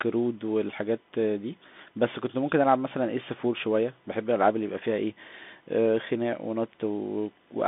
الكرود والحاجات آه، دي بس كنت ممكن العب مثلا اس 4 شويه بحب الالعاب اللي يبقى فيها ايه آه، خناق ونط و-